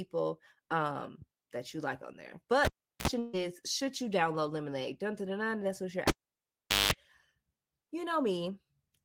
people um, that you like on there. But question is, should you download Lemon8? Dun, dun, dun, dun, that's what you're You know me.